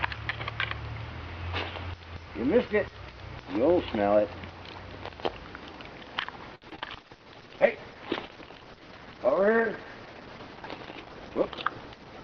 You missed it. You'll smell it. Hey! Over here! Whoops.